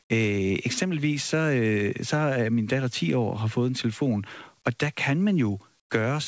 Øh, eksempelvis så, øh, så er min datter 10 år og har fået en telefon, og der kan man jo gøre